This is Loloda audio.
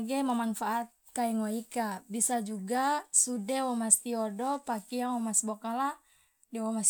ma manfaat kai ngoe ika bisa juga sude womastiodo pakiang womasbokala de